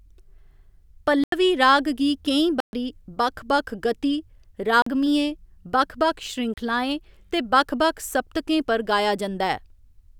पल्लवी राग गी केईं बारी बक्ख बक्ख गति, रागमियें बक्ख बक्ख श्रृंखलाएं ते बक्ख बक्ख सप्तकें पर गाया जंदा ऐ।